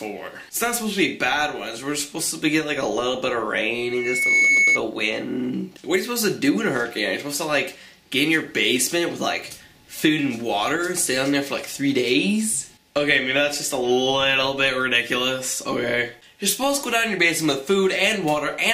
before. It's not supposed to be bad ones. We're supposed to be getting like, a little bit of rain and just a little bit of wind. What are you supposed to do in a hurricane? Are you supposed to, like, get in your basement with, like, food and water and stay on there for, like, three days? Okay, maybe that's just a little bit ridiculous, okay? You're supposed to go down in your basement with food and water and